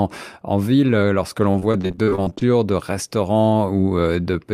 en ville, lorsque l'on voit des devantures de restaurants ou de